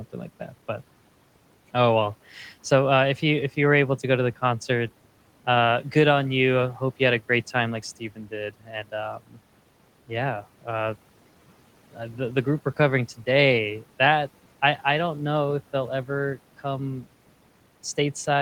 something like that. But oh well. So uh, if you if you were able to go to the concert, uh, good on you. I hope you had a great time like Steven did. And um, yeah, uh, uh the the group we're covering today that I I don't know if they'll ever come stateside.